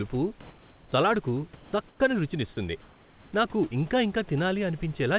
పులుపు సలాడ్కు చక్కని రుచిని ఇస్తుంది, నాకు ఇంకా ఇంకా తినాలని అనిపించేలా